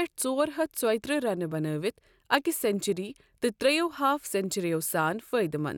پیٹھ ژور ہتھ ژۄیہِ ترٛہ رنہٕ بنٲوِتھ اكہِ سنچری تہٕ ترٛٮ۪و ہاف سنچرٮ۪و سان فایدٕ مند